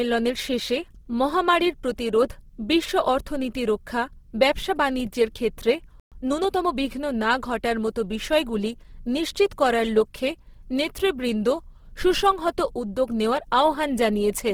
সম্মেলনের শেষে মহামারীর প্রতিরোধ, বিশ্ব অর্থনীতি রক্ষা, ব্যবসা বানিজ্যর ক্ষেত্রে ন্যূনতম বিঘ্ন না ঘটার মত বিষয়গুলি নিশ্চিত করার লক্ষ্যে নেতৃবৃন্দ সুসংহত উদ্যোগ নেওয়ার আহ্বান জানিয়েছেন।